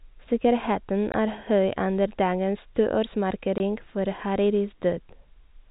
Sikkerheten er høy under dagens toårsmarkering for Hariris død.